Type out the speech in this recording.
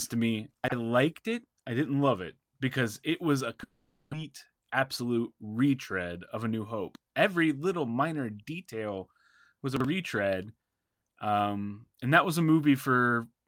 to me, I liked it. I didn't love it because it was a complete, absolute retread of A New Hope. Every little minor detail was a retread, um, and that was a movie for.